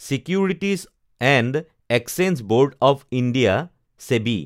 securities and exchange board of India SEBI